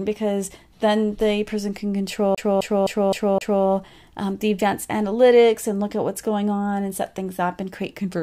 because then the person can control um, the advanced analytics and look at what's going on and set things up and create conversions